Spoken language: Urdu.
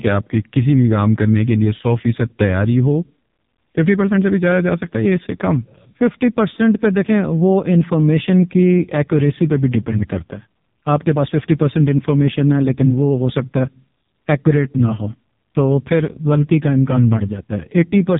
کہ آپ کے کسی بھی کام کرنے کے لیے سو فیصد تیاری ہو ففٹی پرسینٹ سے بھی جایا جا سکتا ہے یہ اس سے کم ففٹی پرسینٹ پہ دیکھیں وہ انفارمیشن کی ایکوریسی پہ بھی ڈپینڈ کرتا ہے آپ کے پاس ففٹی پرسینٹ انفارمیشن ہے لیکن وہ ہو سکتا ہے ایکوریٹ نہ ہو تو پھر غلطی کا امکان بڑھ جاتا ہے ایٹی